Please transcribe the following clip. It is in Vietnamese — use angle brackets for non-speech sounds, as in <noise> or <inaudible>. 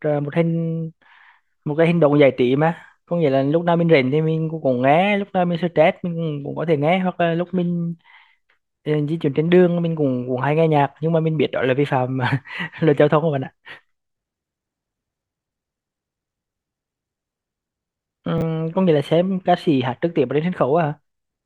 ờ, một hình một cái hành động giải trí mà có nghĩa là lúc nào mình rảnh thì mình cũng, cũng nghe lúc nào mình stress mình cũng, cũng có thể nghe hoặc là lúc mình ờ, di chuyển trên đường mình cũng cũng hay nghe nhạc nhưng mà mình biết đó là vi phạm <laughs> luật giao thông các bạn ạ Ừm, có nghĩa là xem ca sĩ hát trực tiếp trên sân khấu à